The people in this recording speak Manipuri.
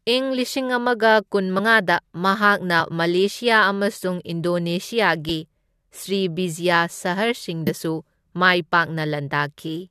ꯢꯪ ꯂꯤꯁꯤꯡ ꯑꯃꯒ ꯀꯨꯟꯃꯉꯥꯗ ꯃꯍꯥꯛꯅ ꯃꯂꯦꯁꯤꯌꯥ ꯑꯃꯁꯨꯡ ꯏꯟꯗꯣꯅꯦꯁꯤꯌꯥꯒꯤ ꯁ꯭ꯔꯤꯕꯤꯖꯌꯥ ꯁꯍꯔꯁꯤꯡꯗꯁꯨ ꯃꯥꯏ ꯄꯥꯛꯅ ꯂꯥꯟꯗꯥꯈꯤ꯫